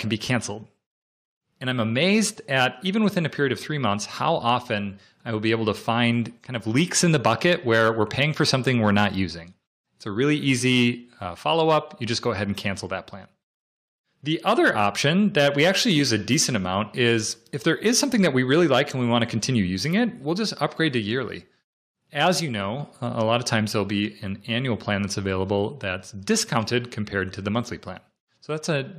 can be canceled? And I'm amazed at, even within a period of three months, how often I will be able to find kind of leaks in the bucket where we're paying for something we're not using. It's a really easy uh, follow up. You just go ahead and cancel that plan. The other option that we actually use a decent amount is if there is something that we really like and we want to continue using it, we'll just upgrade to yearly. As you know, uh, a lot of times there'll be an annual plan that's available that's discounted compared to the monthly plan. So that's